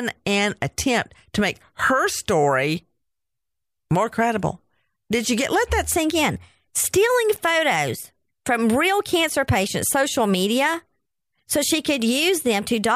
an attempt to make her story more credible. Did you get let that sink in? Stealing photos from real cancer patients' social media so she could use them to